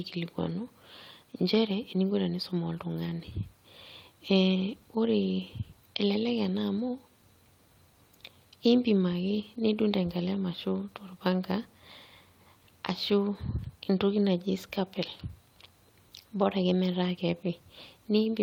aikilikwanu, njere eninko tenisum oltung'ani. Ore, elelek ena amu, impim ake nidung' tenkalem ashu torpanka, ashu entoki naji scalpel, bora ake metaa kepi. Nimpim